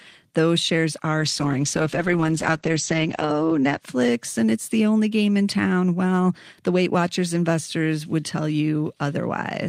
those shares are soaring. So if everyone's out there saying, oh, Netflix and it's the only game in town, well, the Weight Watchers investors would tell you otherwise.